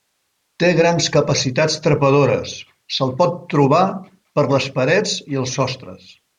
Té grans capacitats trepadores: se'l pot trobar per les parets i els sostres.